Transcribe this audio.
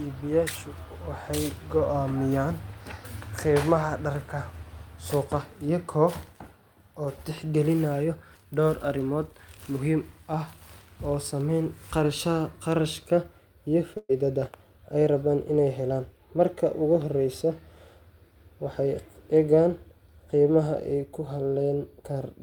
Mugyasho waxay kovamiyan, qimaha darka suuqa eyago kalbinayo door arimoot oo muhim aah oo sameeyn qarashka iyo faithada ay raban inay helan marka ugu horeysoh waxay Egan qimaha ee ay kuhalenka